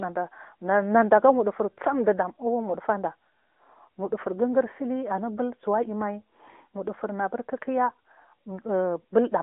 nanda ga nudfur cham du dam wu nudu fanda nudutu gungul sili anu bul chu aiy mai nudufu na aburi kukuya buldam